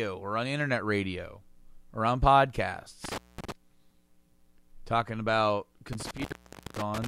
or on internet radio or on podcasts talking about